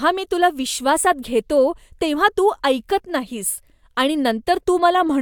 मी तुला विश्वासात घेतो तेव्हा तू ऐकत नाहीस आणि नंतर तू मला